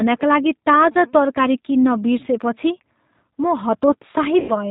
खानाका लागि ताजा तरकारी किन्न बिर्सेपछि म हतोत्साहित भएँ।